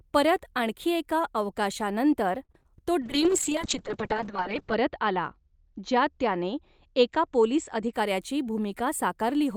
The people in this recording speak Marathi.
परत आणखी एका अवकाशानंतर, तो 'ड्रीम्स' या चित्रपटाद्वारे परत आला, ज्यात त्याने एका पोलिस अधिकाऱ्याची भूमिका साकारली